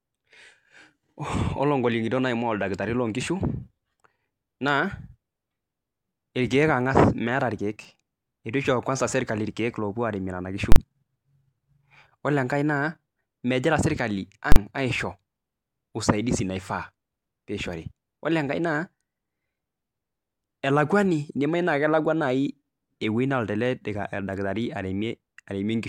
Oore igolikinot naimaa oldakitarii lonkishu naa, irkeek ang'as, meeta irkeek. Eitu isho kwanza serkali irkeek loopuo aremie nena kishu. Iyiolo enkae naa megira serakli aisho usaidizi naifaa pee ishori. Iyiolo enkae naa, elakwani, eidimau naa kelakwa naai ewueji neloito ele dakitari aremie inkishu